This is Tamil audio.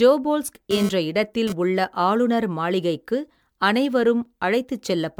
டோபோல்ஸ்க் என்ற இடத்தில் உள்ள ஆளுநர் மாளிகைக்கு அனைவரும் அழைத்துச்